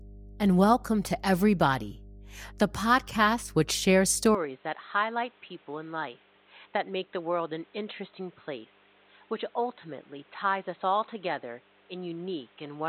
and welcome to Everybody, the podcast which shares stories that highlight people in life, that make the world an interesting place, which ultimately ties us all together in unique and